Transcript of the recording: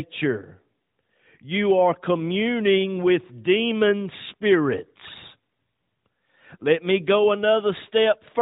nature. You are communing with demon spirits. Let me go another step